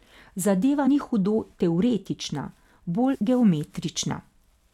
Zadeva ni hudo teoretična, bolj geometrična.